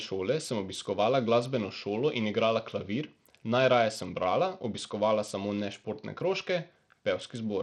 šole sem obiskovala glasbeno šolo in igrala klavir, najraje sem brala, obiskovala samo nešportne krožke, pevski zbor.